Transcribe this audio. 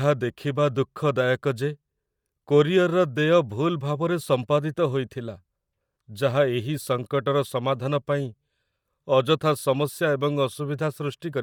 ଦେଖିବା ଦୁଃଖଦାୟକ ଯେ କୋରିଅର୍‌ର ଦେୟ ଭୁଲ୍ ଭାବରେ ସମ୍ପାଦିତ ହୋଇଥିଲା, ଯାହା ଏହି ସଙ୍କଟର ସମାଧାନ ପାଇଁ ଅଯଥା ସମସ୍ୟା ଏବଂ ଅସୁବିଧା ସୃଷ୍ଟି